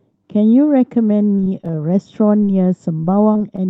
can you recommend me a restaurant near Sembawang